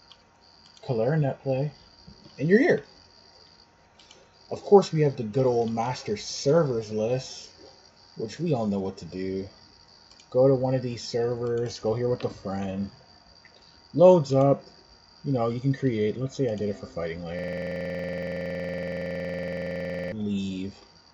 color netplay, and you're here. Of course, we have the good old master servers list, which we all know what to do. Go to one of these servers, go here with a friend, loads up, you know, you can create, let's say I did it for fighting layer. leave.